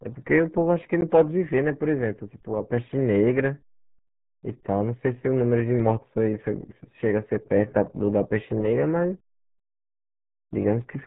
É porque o povo acha que não pode viver, né? Por exemplo, tipo a peste negra e tal. Não sei se o número de mortos foi, foi- chega a ser perto da- do da peste negra, mas digamos que